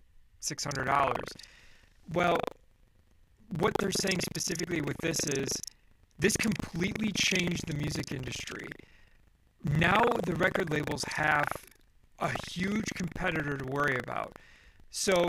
six hundred dollars. Well, what they're saying specifically with this is, this completely changed the music industry. Now the record labels have a huge competitor to worry about. So